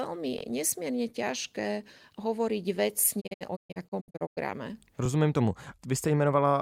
veľmi nesmierne ťažké hovoriť vecne o nejakom programe. Rozumím tomu. Vy jste jmenovala